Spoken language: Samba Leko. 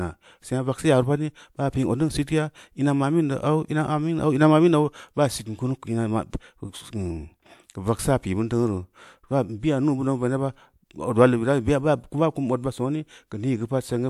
seŋgu vaksi yayi sengu ba ot niŋ sitkeya ina mamin au-ina mamin au ba sitkuna ku ina ma mm ku vaksa pi bu ntiŋru ba biya bʊuburʊu vɛnɛba ot wal bu bira ba kum ot ba sone’ ku nigu pa’at sengu’u